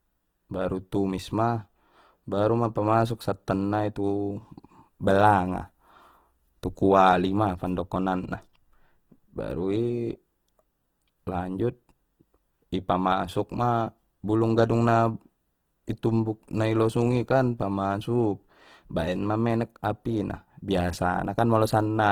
baru tumisma baru ma pamasuk sattan nai tu balanga tu kuali ma pandokonan na baru i, lanjut i pamasuk ma bulung gadung na itumbuk na i losung i kan pamasuk baen ma menek api na biasana molo sannari